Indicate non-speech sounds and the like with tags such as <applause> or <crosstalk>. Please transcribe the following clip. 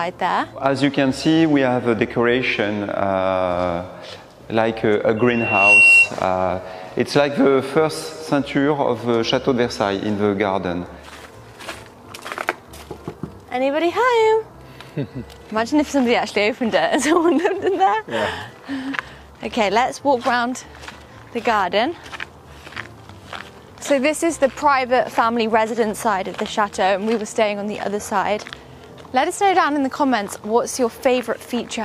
there. As you can see, we have a decoration uh, like a, a greenhouse. Uh, it's like the first ceinture of Chateau de Versailles in the garden. Anybody home? <laughs> Imagine if somebody actually opened it and <laughs> someone lived in there. Yeah. Okay, let's walk round the garden. So this is the private family residence side of the chateau and we were staying on the other side. Let us know down in the comments what's your favourite feature